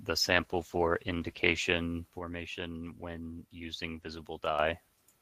the sample for indication formation when using visible dye.